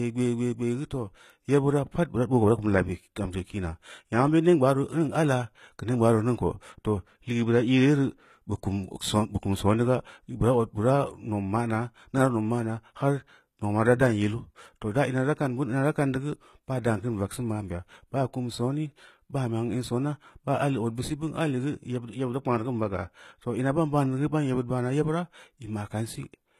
bué gə toh yebira’a pa’at bo’o ƙo’o da bo’o ko’o da kum da’a kina nya mbe mbe neb gbaro’o tərən ala’a kə nen gbaro’o niŋ ko’o toh lego bara’a irii yarii ‘i’ kum kum soné ga’a ida ot-idaotnom manaf ida ot nom mana’a har noma da’a da’an yilul toh da’a ina da’a lan da gə ba’a da’an kən vaksu manbea ba’a al ot ba si ban al ot bi gə yeb-yebit fa da’a kpang de ga baga’a toh ina ba, a’an da ga ba yebit ba’ana, yebira’a ima